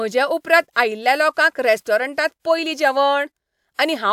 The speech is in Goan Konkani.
म्हजे उपरांत आयिल्ल्या लोकांक रेस्टॉरंटांत पयलीं जेवण? आनी हांव